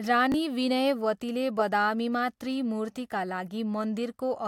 रानी विनयवतीले बदामीमा त्रिमूर्तिका लागि मन्दिरको